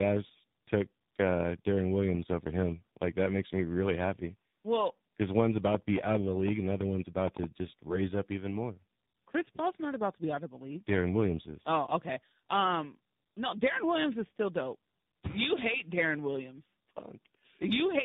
Jazz took uh, Deron Williams over him. Like that makes me really happy. Well, because one's about to be out of the league, and the other one's about to just raise up even more. Chris Paul's not about to be out of the league. Deron Williams is. Oh, okay. Um, no, Deron Williams is still dope. You hate Deron Williams. Punk. You hate.